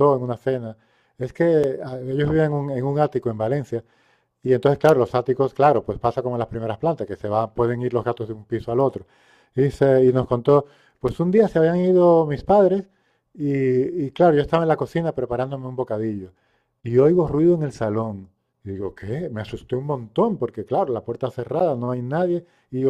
en una cena. Es que ah, ellos vivían en un, en un ático en Valencia. Y entonces, claro, los áticos, claro, pues pasa como en las primeras plantas, que se van, pueden ir los gatos de un piso al otro. Y, se y nos contó, pues un día se habían ido mis padres y, y claro, yo estaba en la cocina preparándome un bocadillo y oigo ruido en el salón. Y digo, ¿qué? Me asusté un montón porque claro, la puerta cerrada, no hay nadie y